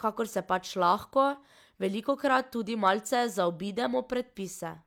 kakor se pač lahko, velikokrat tudi malce zaobidemo predpise.